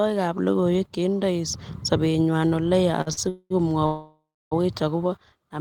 logoiwek che indei sobengwai oleya asikomwowech agobo